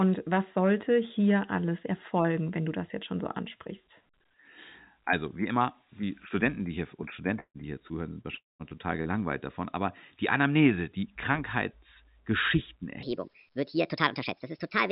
und was sollte hier alles erfolgen, wenn du das jetzt schon so ansprichst? Also, wie immer, die Studenten die hier, und Studentinnen, die hier zuhören, sind wahrscheinlich total gelangweilt davon. Aber die Anamnese, die Krankheitsgeschichtenerhebung wird hier total unterschätzt. Das ist total